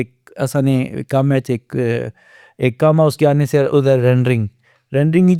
سے اسا نے کمہز ،اک کم سا اسی ادر آکھنے سے رینڈرنگ رینڈرنگ اچ